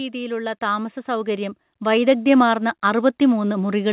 രീതിയിലുള്ള താമസസൗകര്യം വൈദഗ്ദ്യമാർന്ന അറുപത്തി മൂന്ന് മുറികളിൽ